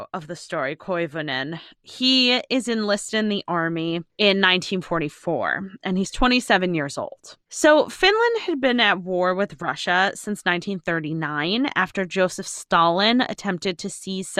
of the story, Koivunen, he is enlisted in the army in 1944, and he's 27 years old. So, Finland had been at war with Russia since 1939 after Joseph Stalin attempted to seize